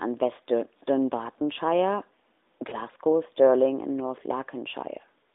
an West Dunbartonshire, Glasgow, Stirling und North Lanarkshire.